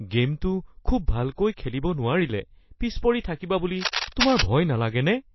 গে'মটো খুব ভালকৈ খেলিব নোৱাৰিলে পিছ পৰি থাকিবা বুলি তোমাৰ ভয় নালাগেনে? (General Z one)